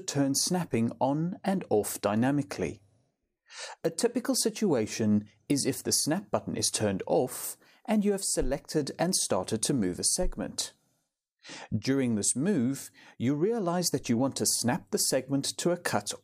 turn snapping on and off dynamically. A typical situation is if the snap button is turned off and you have selected and started to move a segment. During this move, you realize that you want to snap the segment to a cut